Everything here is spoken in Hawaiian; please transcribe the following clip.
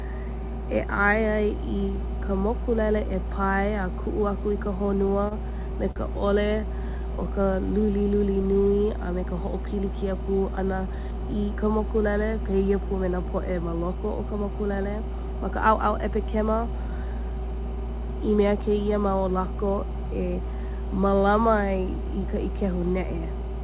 e ʻae ai i ka mokulele e pae a kuʻu aku i ka hōnua me ka ʻole o ka luliluli nui, a me ka hoʻopilikia pū ʻana i ka mokulele pēia pū me nā poʻe i loko o ka mokulele. Ma ka ʻaoʻao ʻepekema, i mea kēia mau lako e mālama ai i ka ʻīkehu neʻe.